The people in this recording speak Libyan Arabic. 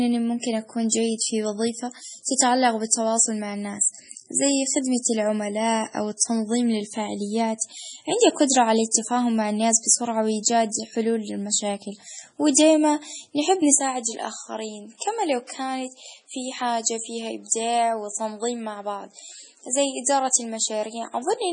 أنه حنكون متميزة في شغل يتطلب التواصل مع الناس اه زي الترجمة والتنسيق بين الفرق اه على خاطر أنه عندي صبر ونحب نتعامل مع